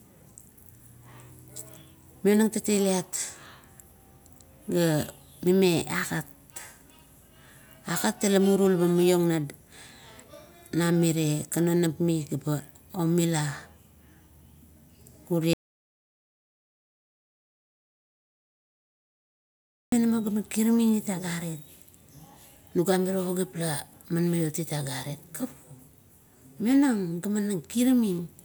mionangteteilit ga mime agat, agat ula muru meba, na mire kanonap mi gat ba omila ure mionama ga kiramingit agarit, nuga mire pageap ga maiot it agarit, karukan, munang ga man kirameng,